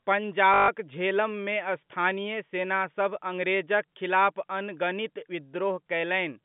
पञ्जाबक झेलममे स्थानीय सेनासभ अड़्ग्रेजक खिलाफ अनगनित विद्रोह कयलनि।